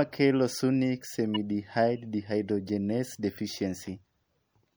makelo succinic semialdehyde dehydrogenase deficiency?